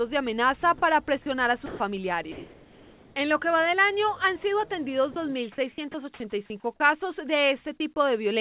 de amenaza para presionar a sus familiares. En lo que va del año han sido atendidos 2.685 casos de este tipo de